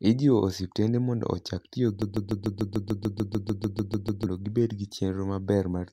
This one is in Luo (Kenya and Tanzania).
Ijiwo osiptande mondo ochak tiyo gi mondo gibed gi chenro maber mar